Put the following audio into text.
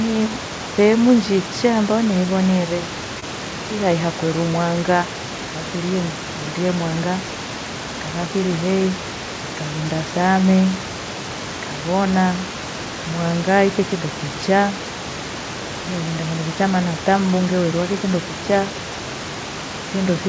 thehemu njicha ambayo niivonire iha iha kweru Mwanga. Nisafirie nkiende Mwanga nikathafiri hei nkaghenda Same, nikavona Mwanga iki kindo kichaa. Muherenda kindo kicha maana hata mbunge weru ake kindo kicha. Findo